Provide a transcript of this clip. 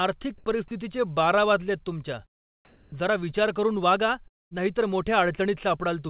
आर्थिक परिस्थितीचे बारा वाजलेत तुमच्या! जरा विचार करून वागा नाहीतर मोठ्या अडचणीत सापडाल